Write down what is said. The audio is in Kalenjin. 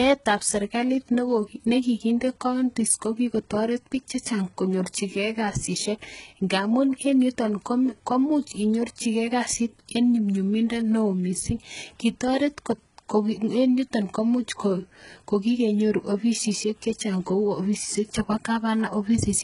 Pcheetab serkalit ne kiginde koondishek ko kigotoret biik chechang konyorjige kasishek ngamun en yuton komuch inyorji ge kasit en nyumnyumindo neo mising. Kitoret, en yuton komuch kogikenyoru ofisishek chechang kou ofisishek chebo governor ofisishek